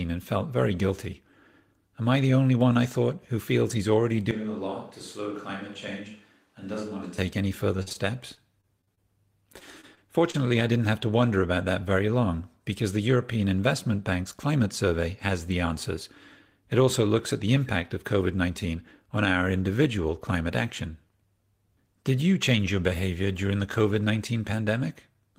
and felt very guilty. Am I the only one, I thought, who feels he's already doing a lot to slow climate change and doesn't want to take any further steps? Fortunately, I didn't have to wonder about that very long, because the European Investment Bank's climate survey has the answers. It also looks at the impact of COVID 19 on our individual climate action. Did you change your behavior during the COVID 19 pandemic?